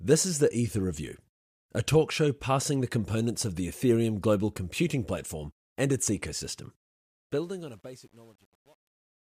This is the Ether Review, a talk show passing the components of the Ethereum global computing platform and its ecosystem. Building on a basic knowledge of the blockchain,